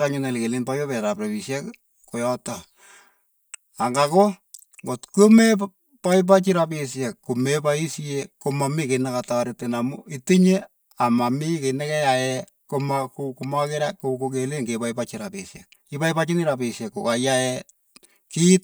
anyun nekeleen paipayet ap rapishek ko yotok. ang ako ngotkomepaipachi rapishek kome paishee komamii kei ne kataretin amu itinye ama mii kei nekeyae ko ma ku komakere ko- ko keleen kepaipachi rapishek, kipaipachini rapishek kokaiyae kiit